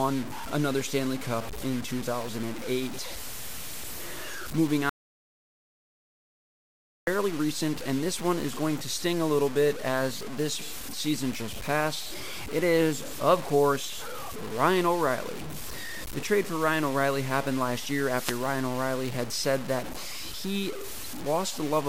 won another Stanley Cup in 2008. Moving fairly recent, and this one is going to sting a little bit as this season just passed. It is, of course, Ryan O'Reilly. The trade for Ryan O'Reilly happened last year after Ryan O'Reilly had said that he lost the love